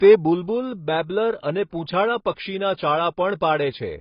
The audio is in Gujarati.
તે બુલબુલ બેબ્લર અને પૂંછાળા પક્ષીના ચાળા પણ પાડે છે.